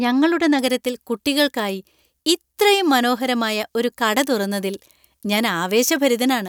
ഞങ്ങളുടെ നഗരത്തിൽ കുട്ടികൾക്കായി ഇത്രയും മനോഹരമായ ഒരു കട തുറന്നതിൽ ഞാൻ ആവേശഭരിതനാണ്.